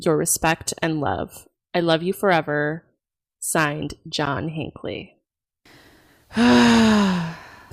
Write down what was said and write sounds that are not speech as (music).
your respect and love. I love you forever. Signed, John Hinckley. (sighs) There's